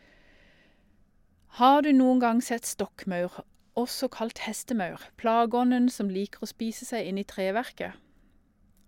Har du noen gang sett stokkmaur, også kalt hestemaur, plageånden som liker å spise seg inn i treverket?